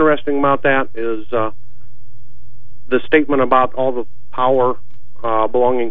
interesting about that is uh, the statement about all the power uh, belonging